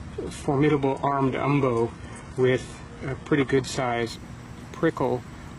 formidable armed umbo with a pretty good size prickle